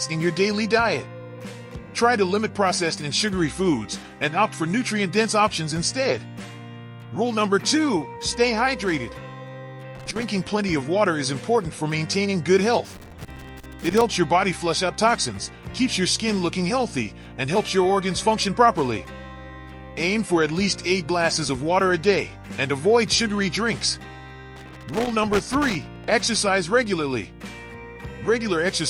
in your daily diet. Try to limit processed and sugary foods and opt for nutrient-dense options instead. Rule number two, stay hydrated. Drinking plenty of water is important for maintaining good health. It helps your body flush out toxins, keeps your skin looking healthy, and helps your organs function properly. Aim for at least 8 glasses of water a day, and avoid sugary drinks. Rule number 3. Exercise regularly. Regular